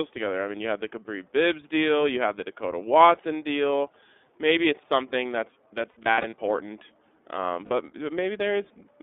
together. I mean, you had the Kapri Bibbs deal, you had the Dekoda Watson deal. Maybe it's something that's that's that important, um, but maybe there is